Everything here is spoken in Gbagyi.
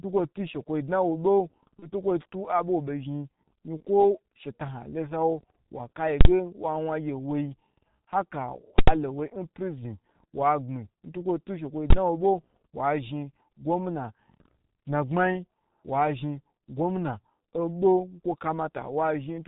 ntukwo tu shekwo dna wo bo ntukwo tu abo wobei zhin yinko shetan kaloawo wa ka ye ge wa wan gye wo yi ha halo woyi n prison wa gbni ntukwo tu shekwo dna wo bo wa zhi gomni dnagbmayi wazhi gomna obo nkwo kamata wazhi in